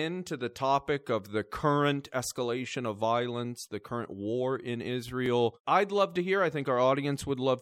into the topic of the current escalation of violence, the current war in Israel, I'd love to hear, I think our audience would love